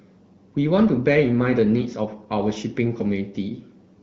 we want to bear in mind the needs of our shipping community